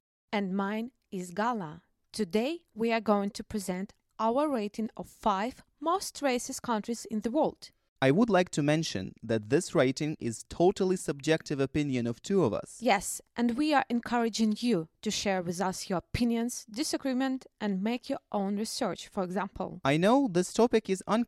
and mine is Gala. Today we are going to present our rating of 5 most racist countries in the world. I would like to mention that this rating is totally subjective opinion of two of us. Yes, and we are encouraging you to share with us your opinions, disagreement and make your own research, for example. I know this topic is